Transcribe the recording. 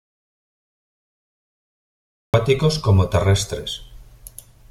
acuáticos como terrestres.